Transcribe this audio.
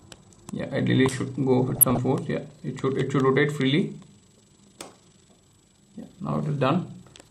Yeah, ideally it should go with some force. Yeah, it should it should rotate freely yeah, now it is done